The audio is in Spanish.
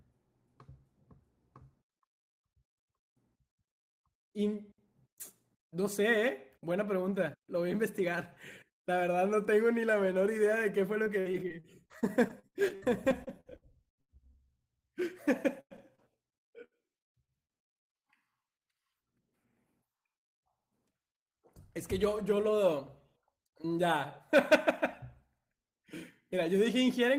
Y No sé, ¿eh? Buena pregunta. Lo voy a investigar. La verdad no tengo ni la menor idea de qué fue lo que dije. Es que yo, yo lo... mm, Ya. Mira, yo dije ingieren